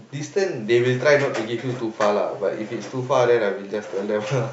distance they will try not to give you too far lah but if it's too far then I will just tell them